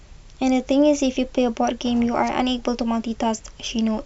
and the thing is if you play a board game you are unable to multitask she